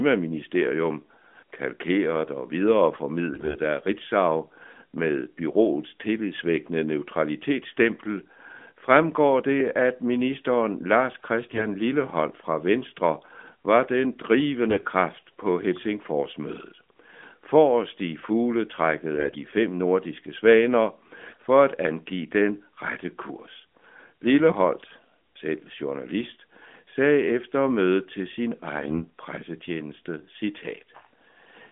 Klimaministerium, kalkeret og videreformidlet af Ritzau med byråets tillidsvækkende neutralitetsstempel, fremgår det, at ministeren Lars Christian Lillehold fra Venstre var den drivende kraft på Helsingforsmødet forrest i fugletrækket af de fem nordiske svaner, for at angive den rette kurs. Lilleholdt, selv journalist, sagde efter mødet til sin egen pressetjeneste, citat.